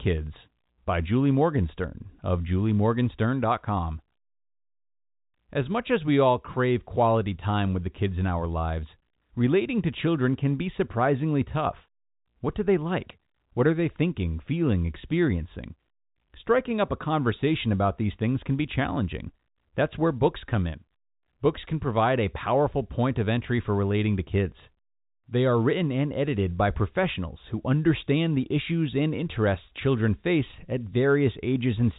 Kids by Julie Morgenstern of juliemorgenstern.com. As much as we all crave quality time with the kids in our lives, relating to children can be surprisingly tough. What do they like? What are they thinking, feeling, experiencing? Striking up a conversation about these things can be challenging. That's where books come in. Books can provide a powerful point of entry for relating to kids. They are written and edited by professionals who understand the issues and interests children face at various ages and